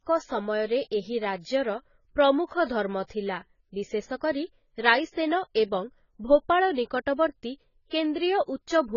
ଏକ ସମୟରେ ଏହି ରାଜ୍ୟର ପ୍ରମୁଖ ଧର୍ମ ଥିଲା, ବିଶେଷ କରି ରାଇସେନ ଏବଂ ଭୋପାଳ ନିକଟବର୍ତ୍ତୀ କେନ୍ଦ୍ରୀୟ ଉଚ୍ଚଭୂମି